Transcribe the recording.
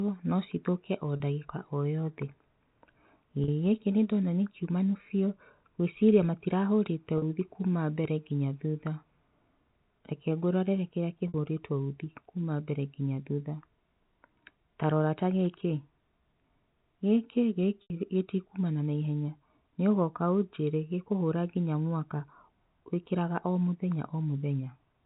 no cithũke o ndagĩka o yothe. Ĩĩ gĩkĩ nĩndona nĩkiumanu biũ ngwĩciria matirahũrĩte uthi kuma mbere nginya thutha. Reke ngũrorere kĩrĩa kĩhũrĩtwo uthi kuma mbere ngina thutha. Tarora ta gĩkĩ, gĩkĩ gĩtikumana naihenya, nĩ ũgoka ũnjĩre gĩkũhũra nginya mwaka wĩkĩraga o mũthenya o mũthenya.